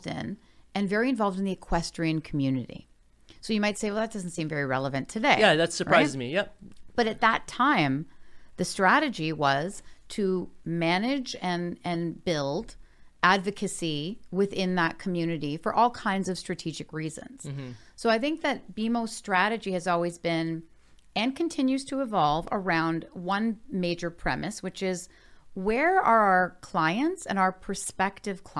in and very involved in the equestrian community. So you might say, well, that doesn't seem very relevant today. Yeah, that surprises right? me. Yep. But at that time, the strategy was to manage and and build advocacy within that community for all kinds of strategic reasons. Mm-hmm. So I think that BMO's strategy has always been and continues to evolve around one major premise, which is where are our clients and our prospective